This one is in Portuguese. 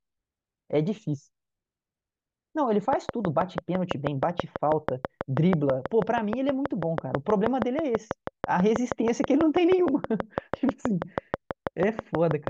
É difícil. Não, ele faz tudo, bate pênalti bem, bate falta, dribla. Pô, pra mim ele é muito bom, cara. O problema dele é esse. A resistência que ele não tem nenhuma. Tipo assim, é foda,